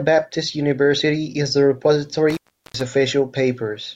Baptist University is the repository official papers.